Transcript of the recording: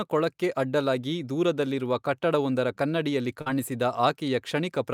ಕೊಳಕ್ಕೆ ಅಡ್ಡಲಾಗಿ ದೂರದಲ್ಲಿರುವ ಕಟ್ಟಡವೊಂದರ ಕನ್ನಡಿಯಲ್ಲಿ ಕಾಣಿಸಿದ ಆಕೆಯ ಕ್ಷಣಿಕ